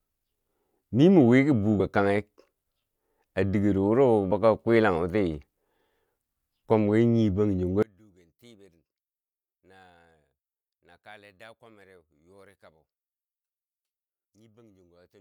mi min wi ki buka kanghek a dighero wuro bo ko kwilanghu ti kom ki nyi bangjong a do gen tiber na na kale da kwammereu, yori kabo nyi bangjongo a tan